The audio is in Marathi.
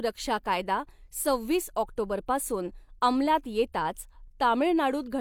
सुरक्षा कायदा सव्वीस ऑक्टोबरपासून अंमलात येताच तामिळनाडूत